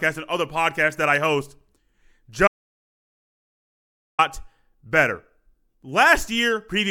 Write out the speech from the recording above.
and other podcasts that I host. Justin got better. Last year, previous